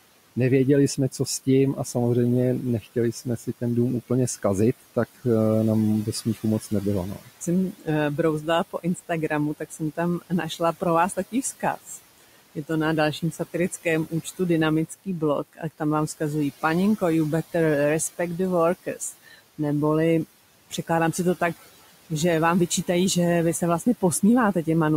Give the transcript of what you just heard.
nevěděli jsme, co s tím a samozřejmě nechtěli jsme si ten dům úplně skazit, tak eh, nám do smíchu moc nebylo. No. Jsem eh, brouzdala po Instagramu, tak jsem tam našla pro vás takový vzkaz. Je to na dalším satirickém účtu Dynamický blog a tam vám vzkazují Paninko, you better respect the workers, neboli Překládám si to tak, že vám vyčítají, že vy se vlastně posmíváte těm